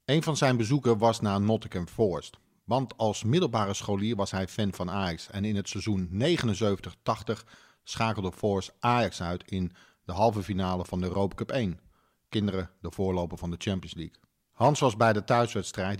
Een van zijn bezoeken was naar Nottingham Forest. Want als middelbare scholier was hij fan van Ajax en in het seizoen 79-80 schakelde Forest Ajax uit in de halve finale van de Europa Cup 1. Kinderen de voorloper van de Champions League. Hans was bij de thuiswedstrijd